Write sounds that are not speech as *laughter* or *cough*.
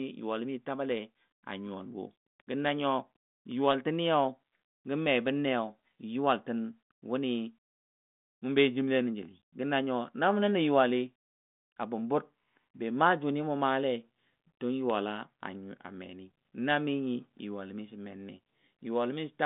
yʊwaLə mɨ tabale Le anyʊ wanwo. Gə nanyo, yʊwaL tənnɨ gə m *hesitation* bən ne n yʊwaLtɨnɔ wʊni bə bejɨmLe nə jəLɨ, gə nanyo na mʊ nən nə yʊwaLɨ abʊmbur be ma juni mu malai shi yuwalɔa menni, yuwal mishi